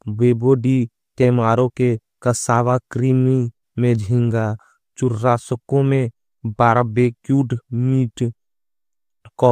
बेबोडी के मारो के कसावा क्रीमी में जिंगा चुर्राशकों में बाराबे क्यूट मीट,